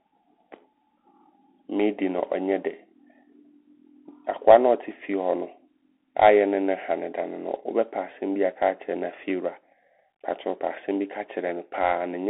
meedi no ɔnyɛdɛ? Akoa no a ɔte fie hɔ no. A yɛne no hane dane no. Wobɛpɛ asɛm bi aka akyerɛ no a ,fiewura mpawokyɛw pɛ asɛm ka kyerɛ no paa. Ne nyɛ